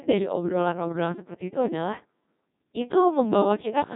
dari obrolan-obrolan seperti itu adalah itu membawa kita ke